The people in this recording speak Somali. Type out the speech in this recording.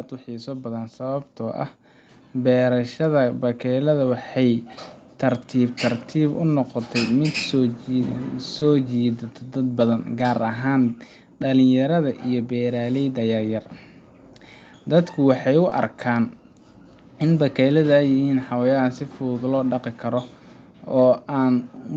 u xiiso badan, sababtoo ah beerashada bakeylaha waxay si tartiib tartiib ah u noqotay mid soo jiidata dad badan, gaar ahaan dhalinyarada iyo beeraleyda yaryar. Dadku waxay u arkaan in bakeylaha ay yihiin xayawaan si fudud loo dhaqi karo, aan u